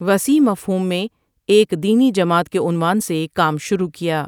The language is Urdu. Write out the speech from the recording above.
وسیع مفہوم میں ایک دینی جماعت کے عنوان سےکام شروع کیا ۔